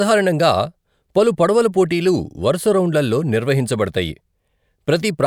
సాధారణంగా, పలు పడవల పోటీలు వరుస రౌండ్లలో నిర్వహించబడతాయి, ప్రతి